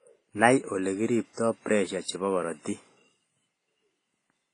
Nai agobaa ole iriptai pressure chebaa korotik